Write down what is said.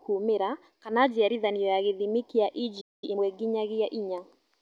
kũmĩra kana njiarithanio ya gĩthimi kĩa inji ĩmwe nginyagia inya